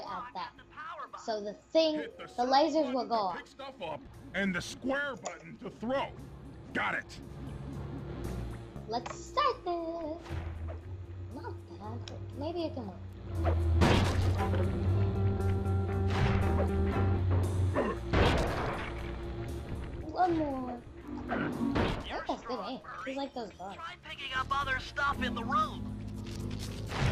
at that. So the thing, the, the, lasers will go off. Pick stuff up and the square button to throw. Got it. Let's start this. Not bad. Maybe it can work. One more. That's good aim. He's like those guards. Try picking up other stuff in the room.